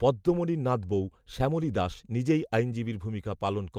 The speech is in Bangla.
পদ্মমণির নাতবৌ, শ্যামলী দাস, নিজেই আইনজীবীর ভূমিকা পালন